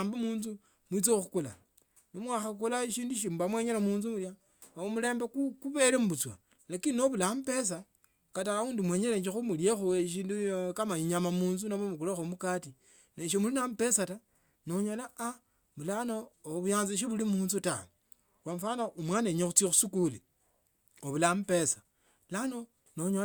munzu muicha khukwa pnamwakhakula shindu shiba mwenyele munzu lya ne mulembe kubehemo buachwa lakini nabula ambesa kata aundi mwenyilekho muliekho shindu kama inyama munzu nomba mkulekho mkate nesili na ambesa na nonyola bulano buyanzi si buli munzu taa kwa mfano mwana yenye khuchia khusikuli nobula ambesa bulano noonyola